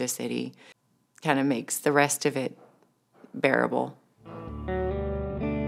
the city. Kind of makes the rest of it bearable.